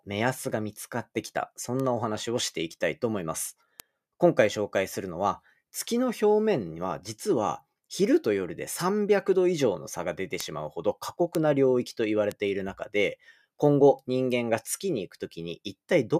目安が見つかってきた。そんなお話をしていきたいと思います。今回紹介するのは月の表面には実は昼と夜で300度以上の差が出てしまうほど過酷な領域と言われている中で今後人間が月に行くときに一体ど